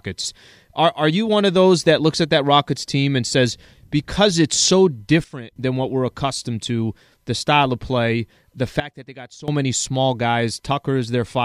Rockets. Are are you one of those that looks at that Rockets team and says because it's so different than what we're accustomed to the style of play, the fact that they got so many small guys, Tucker is their five,